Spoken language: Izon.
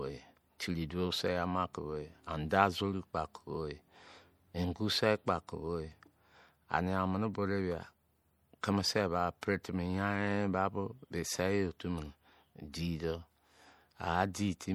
yi. Tiri duọ sei- ama ku bọ yị. Anda-zoru kpọ a ku bọ yi. Ngu-sei kpo akuk bo yi. Ania amini bọ de bia. kimi se ba petimi yain be sei yi mi otu bo di dọ a a di